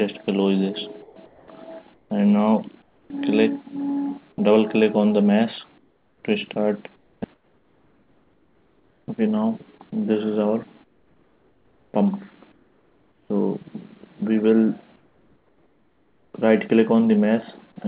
just close this and now click double click on the mesh to start okay now this is our pump so we will right click on the mesh